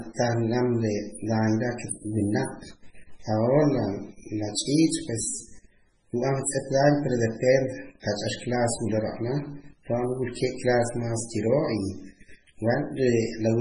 tan nrinaam daño keh winaq ahora la ch'iich pues nrub'an juntz'ip daño pero depende qacha ar clase wula ro'na wilkee' clase más kiroo y b'an re' la